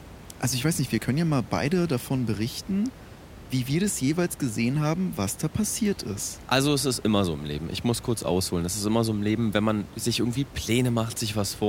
also ich weiß nicht, wir können ja mal beide davon berichten, wie wir das jeweils gesehen haben, was da passiert ist. Also es ist immer so im Leben. Ich muss kurz ausholen. Es ist immer so im Leben, wenn man sich irgendwie Pläne macht, sich was